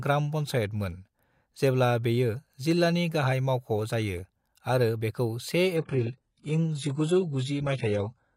ग्राम पन्चायतमोन जेब्ला बेयो जिल्लानि गाहाय मावख' जायो आरो बेखौ 1 एफ्रिल इं 1990 माइथायाव